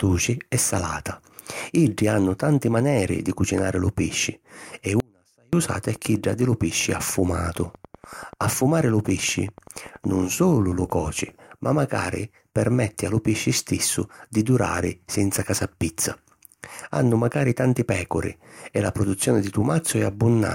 duci e salata. Iddi hannu tanti maneri di cucinari lu pisci e una usata è chidda di lu pisci affumatu. Affumari lu pisci, nun sulu lu coci ma macari permetti a lu pisci stissu di durari senza ca s’appizza. Hannu macari tanti pècuri e la produzioni di tumazzu è abbunnanti,